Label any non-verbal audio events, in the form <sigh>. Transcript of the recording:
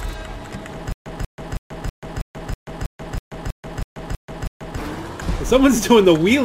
Someone's <laughs> doing the wheelie